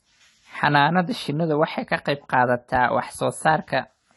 Xannaanada shinnidu waxay ka qayb qaadataa wax soo saarka